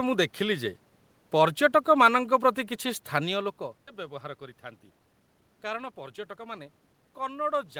ମୁଁ ଦେଖିଲି ଯେ ପର୍ଯ୍ୟଟକମାନଙ୍କ ପ୍ରତି କିଛି ସ୍ଥାନୀୟ ଲୋକ ବ୍ୟବହାର କରିଥାନ୍ତି କାରଣ ପର୍ଯ୍ୟଟକମାନେ କନ୍ନଡ଼